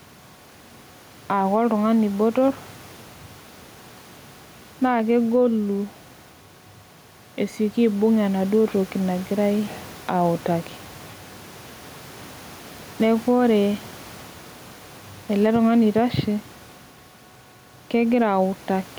aaku oltungani botor, naa kegolu esioki aibun enaduoo toki nagirae autaki. neeku ore ele tungani oitashe. kegira autaki